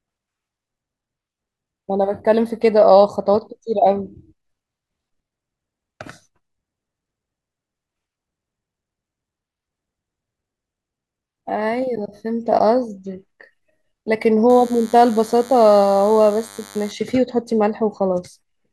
ما أنا بتكلم في كده أه خطوات كتير أوي أيوه فهمت قصدك لكن هو بمنتهى البساطة هو بس تنشفيه وتحطي ملح وخلاص